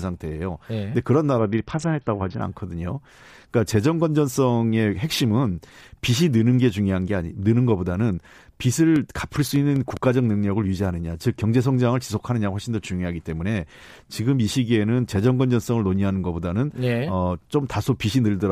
상태예요. 네. 근데 그런 나라들이 파산했다고 하진 않거든요. 그러니까 재정건전성의 핵심은 빚이 느는 게 중요한 게 아니 느는 것보다는 빚을 갚을 수 있는 국가적 능력을 유지하느냐, 즉 경제 성장을 지속하느냐 훨씬 더 중요하기 때문에 지금 이 시기에는 재정 건전성을 논의하는 것보다는 네. 어좀 다소 빚이